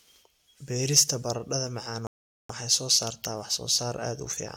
Beerista baradhada macaan waxay soo saartaa wax soo saar aad u fiican.